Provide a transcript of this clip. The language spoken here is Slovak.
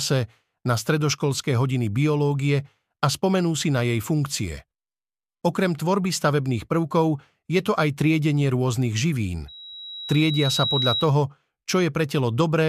čase na stredoškolské hodiny biológie a spomenú si na jej funkcie. Okrem tvorby stavebných prvkov je to aj triedenie rôznych živín. Triedia sa podľa toho, čo je pre telo dobré